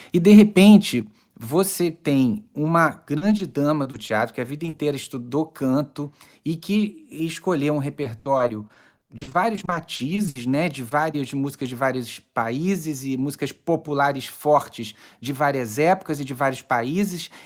E de repente, você tem uma grande dama do teatro que a vida inteira estudou canto e que escolheu um repertório de vários matizes, né, de várias músicas de vários países e músicas populares fortes de várias épocas e de vários países